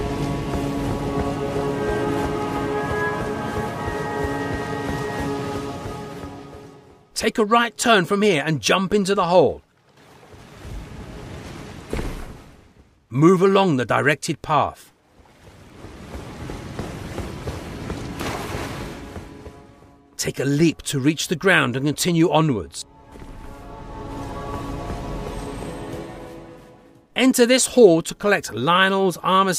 Take a right turn from here and jump into the hole. Move along the directed path. Take a leap to reach the ground and continue onwards. Enter this hall to collect Lionel's armor